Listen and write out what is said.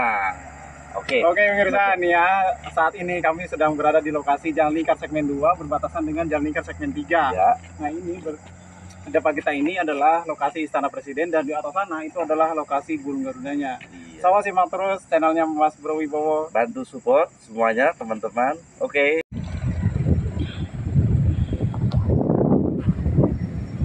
Oke. Okay. Oke okay, pemirsa nih ya, saat ini kami sedang berada di lokasi Jalan Lingkar segmen 2 berbatasan dengan Jalan Lingkar segmen 3. Ya. Nah, ini ber depan kita ini adalah lokasi Istana Presiden dan di atas sana itu adalah lokasi Gunung Garudanya. Iya. Sama simak terus channelnya Mas Bro Wibowo. Bantu support semuanya teman-teman. Oke. Okay.